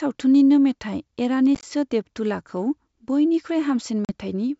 सावथुननिनो मेथाइ ऐरानीच्य देव तुलाखौ बयनिख्रुइ हामसिन मेथाइनि